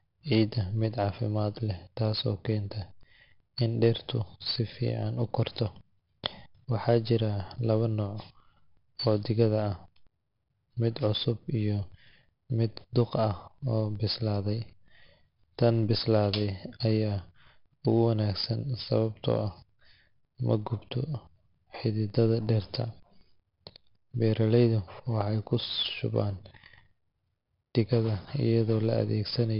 ciidda mid caafimaad leh, taas oo keenta in dhirtu si fiican u korto. Waxaa jira laba nooc oo digada ah: mid cusub iyo mid duq ah oo bislaaday. Tan bislaaday ayaa ugu wanaagsan sababtoo ah ma gubto xididdada dhirta. Beeraleydu waxay ku shubaan digada iyadoo la adeegsanayo